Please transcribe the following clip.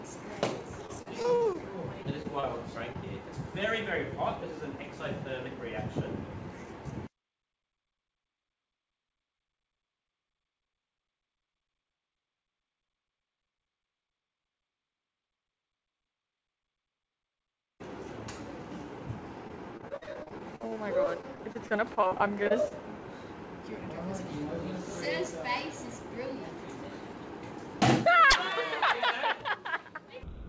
why I here. It's very, very hot. This is an exothermic reaction. Oh my god. If it's gonna pop, I'm gonna... Sarah's face is brilliant.